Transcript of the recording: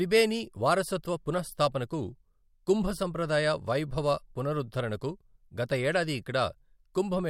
త్రిబేని వారసత్వ పునఃస్థాపనకు, కుంభ సంప్రదాయ వైభవ పునరుద్ధరణకు గత ఏడాది ఇక్కడ కుంభమేళా